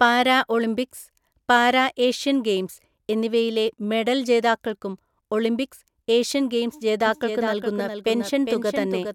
para Olympics, para Asian games എന്നിവയിലെ medal‍ ജേതാക്കള്‍ക്കും Olympics, Asian‍ ഗെയിംസ്ജേതാക്കള്‍ക്കു നല്കുന്ന പെന്ഷന്‍ തുക തന്നെ